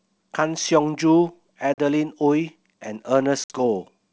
Kang Siong Joo Adeline Ooi and Ernest Goh